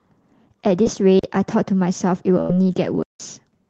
at this rate I thought to myself it will only get worse